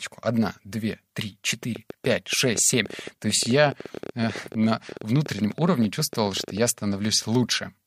Одна, две, три, четыре, пять, шесть, семь. То есть я э, на внутреннем уровне чувствовал, что я становлюсь лучше.